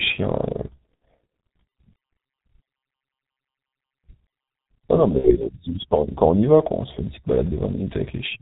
chiens. euh. Ouais, non, mais c'est juste quand, quand on y va, quoi, on se fait une petite balade de vingt minutes avec les chiens.